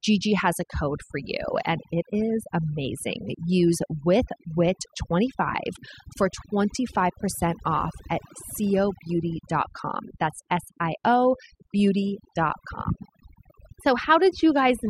Gigi has a code for you, and it is amazing. Use with wit 25 for 25% off at siobeauty.com. That's S I O beauty.com. So, how did you guys